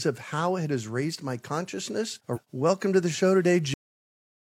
of how it has raised my consciousness Welcome to the show today, Jay.